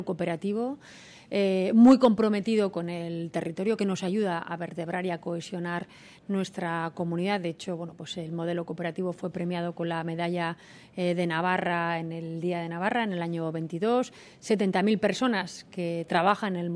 cooperativo eh, muy comprometido con el territorio que nos ayuda a vertebrar y a cohesionar nuestra comunidad. De hecho, bueno, pues el modelo cooperativo fue premiado con la medalla eh, de Navarra en el Día de Navarra en el año 22. 70.000 personas que trabajan en el